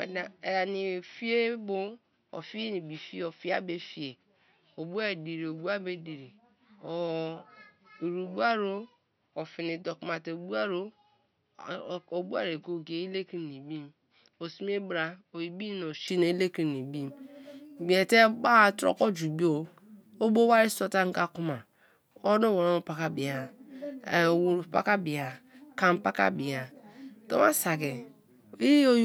ani fie bu ofiena ibi fei ofie a bo fiei, o bua diri, o bua- be diri o iru bua ro o fina doki mate bua-o o bua re go-go-e i lekri na ibim o sme bra, o-ibi na o sina i lekri na bim miete ba tro ko jubio obo wari sote anga kuma onuwaruno paka bia owu paka bia, kam pakabia, tonwa saki oyib